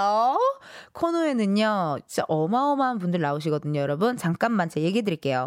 코너에는요 진짜 어마어마한 분들 나오시거든요 여러분 잠깐만 제가 얘기해 드릴게요